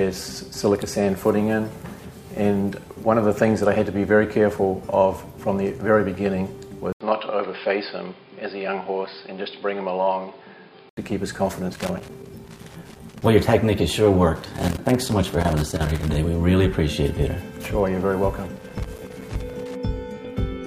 has silica sand footing in. And one of the things that I had to be very careful of from the very beginning was not to overface him as a young horse and just to bring him along to keep his confidence going. Well, your technique has sure worked, and thanks so much for having us out here today. We really appreciate it, Peter. Sure, you're very welcome.